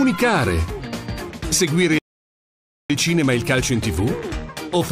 comunicare, seguire il cinema e il calcio in tv o